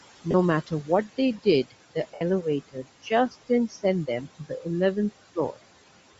No matter what they did, the elevator just didn't send them to the eleventh floor.